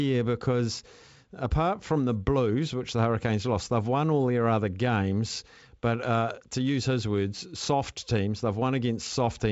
here because apart from the Blues, which the Hurricanes lost, they've won all their other games. But uh, to use his words, soft teams. They've won against soft